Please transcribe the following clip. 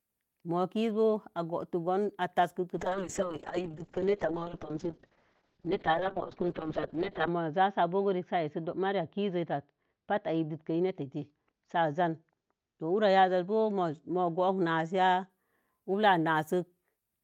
nwo kiz boo a tasətkin na yibba netta moro tosat, netta mona ja sə bogorek sə a essə mariya kizəi at pat a yiptik yin səa jan, to ura yaazaz boo na book naas ya, ulla naas sə book